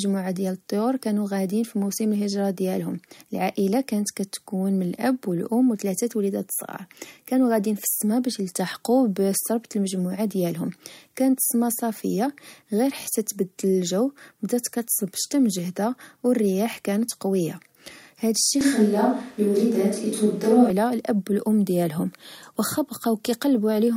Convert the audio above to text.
المجموعة ديال الطيور كانو غادين في موسم الهجرة ديالهم، العائلة كانت كتكون من الأب، و الأم ، و تلاتة الوليدات صغار. كانو غادين في السما باش يلتاحقو بالسرب المجموعة ديالهم، كانت السما صافية، غير حتى تبدل الجو، بدات كتصب الشتا مجهدا، و الرياح كانت قوية، هدشي خلا الوليدات إتوضرو على الأب و الأم ديالهم، وخا بقاو كقلبو عليهم